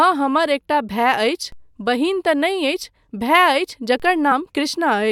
हाँ, हमर एकटा भाय अछि, बहिन तँ नहि अछि, भाय अछि जकर नाम कृष्णा